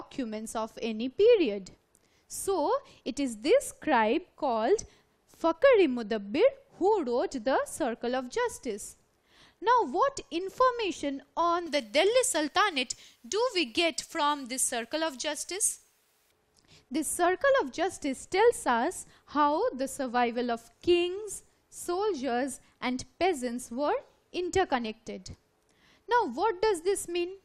documents of any period. So, it is this scribe called Fakhr-i Mudabbir who wrote The Circle of Justice. Now, what information on the Delhi Sultanate do we get from this circle of justice? This circle of justice tells us how the survival of kings, soldiers and peasants were interconnected. Now what does this mean?